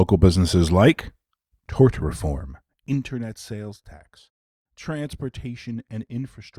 local businesses like tort reform, internet sales tax, transportation and infrastructure,